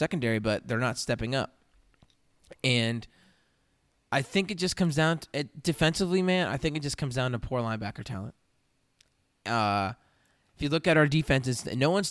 secondary, but they're not stepping up. And I think it just comes down to, it, defensively, man. I think it just comes down to poor linebacker talent. Uh, if you look at our defenses, no one